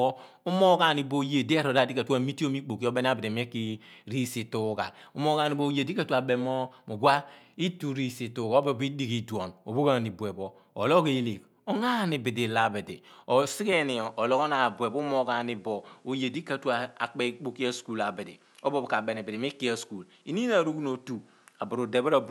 pho umoogh gba ni bo oye lo erool maadi ka tue amitium ikpoki oneemiabidi mo ughua iki esi ituugha umooghaani boọ oye di kabeeni mo itu riisi itugha, obo obo nmo idighi iduon opho gha ni ni buepho oloogh eeleegh, ongoāami bidi ilo abidi osighe ni ologhonaan bu phe pho, umoogh gbaa ni ḇo oye di ka tue akpe ikpoki a school abidi. Oboobo a beeni bidi mo iki a school iniin a rughuunotu aburude pho